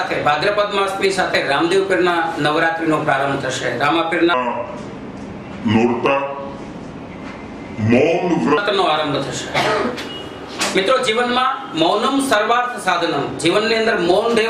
સાથે ભાદ્રપદ માસની સાથે રામદેવ પીરના નવરાત્રિનો પ્રારંભ થશે રામાપીરના નોરતા મૌન વ્રતનો આરંભ થશે મિત્રો જીવનમાં મૌનમ સર્વાર્થ સાધનમ જીવનની અંદર મૌન